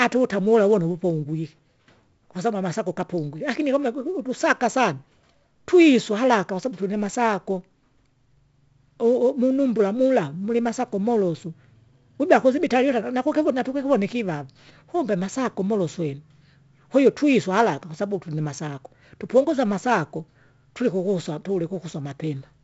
atu utamu wula wonu wopongwike. Kwasabu amasako gapungue lakini kama gweku utasaka asana, twiswa haraka kwasabu tulinamasako, u- umunumbula mula, mulimasako molosu. Wibea kusibitali uta nakukivune natukikivone kivava, kumbe masaku moloswele, kwahiyo twiswa haraka kwasabu tulinamasoko, tupunguze amasako, tuleke ukuswa tuleke ukuswa mapema.